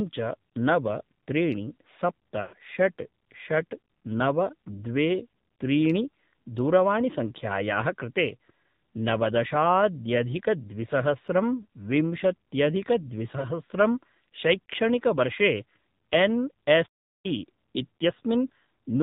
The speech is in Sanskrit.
पञ्च नव त्रीणि सप्त षट् षट् नव द्वे त्रीणि दूरवाणिसङ्ख्यायाः कृते नवदशाद्यदिकद्विसहस्रं विंशत्यदिकद्विसहस्रं शैक्षणिकवर्षे एन् एस् पी इत्यस्मिन्